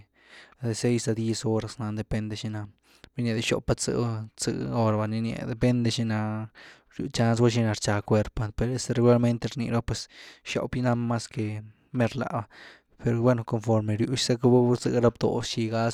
seis a diez horas nany depende xina, bueno de xop a tzë hor va nii nia depende xiná ryw chance, gulá xina rcha cuerp’ah pes nú za raba giualmente rni raba pues xóp gy na mas que merlá ba, bueno conforme rywx zacku, val za ra bdo’h xi gá